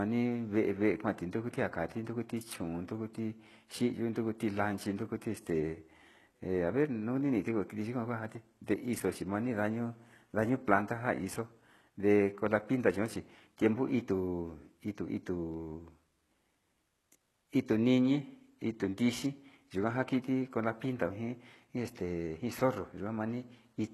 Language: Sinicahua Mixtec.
nii vée, kuanti nrukatia kati nrukuti chón nrukuti xhiko nrukuti lanchi nrukuti este he aver nuni nii tiu chiki yikuan vati nde ixo xhi kuani ndaño ñii planta njaixo nde cola pinta yuan chi tiempo tuu itu tu ito niñi ito nriyi, yunja kiti cola pinta njin iin este iin zorro yua mani